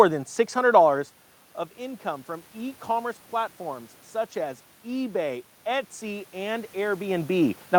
than $600 of income from e commerce platforms such as eBay, Etsy, and Airbnb. Now,